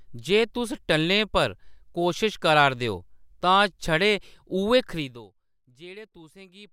जे तुस टल्लें पर कोशश करा'रदे हो, तां छड़े उʼयै खरीदो जेह्‌‌ड़े तुसें गी